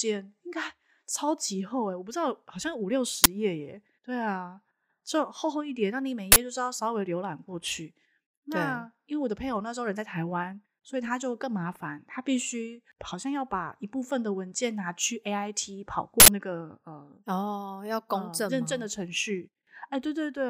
件应该超级厚哎，我不知道，好像五六十页耶。对啊，就厚厚一点，那你每页就是要稍微浏览过去。那因为我的配偶那时候人在台湾，所以他就更麻烦，他必须好像要把一部分的文件拿去 A I T 跑过那个呃哦要公证认证的程序。哎，对对对